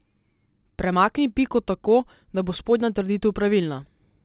Premakni piko tako, da bo spodnja trditev pravilna.